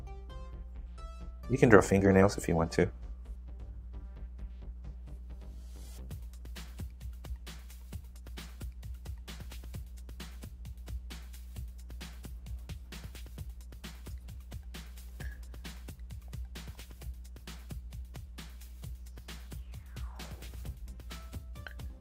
You can draw fingernails if you want to.